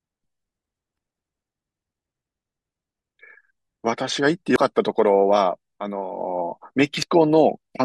私が行って良かったところは、あのーメキコのカ